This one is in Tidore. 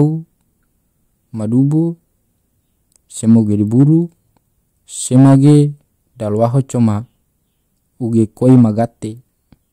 rau madubo, sema uge diburu, sema ge dalawaho coma uge koi ma gate.